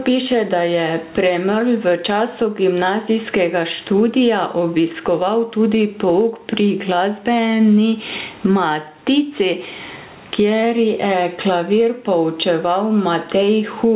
piše, da je Premrl v času gimnazijskega študija obiskoval tudi pouk pri Glasbeni Matici, kjer je klavir poučeval Matej